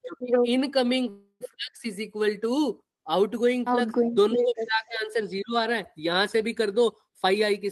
incoming flux is equal to outgoing plus दोनों को मिला के आंसर जीरो आ रहा है यहाँ से भी कर दो फाइव आई